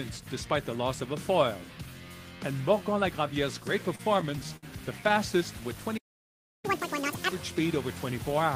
despite the loss of a foil and Morgan Lagravière's great performance, the fastest with 21.1 knots average speed over 24 hours.